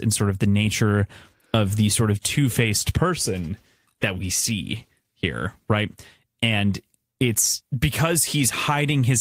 and sort of the nature of the sort of two faced person that we see here, right? And it's because he's hiding his